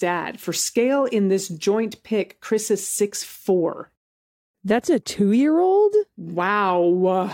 dad. For scale in this joint pick, Chris is six four. That's a two year old? Wow.